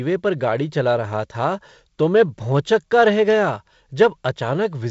पर गाड़ी चला रहा था तो मैं भौंचक्का रह गया जब अचानक